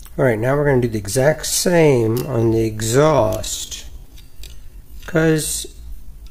All right, now we're going to do the exact same on the exhaust because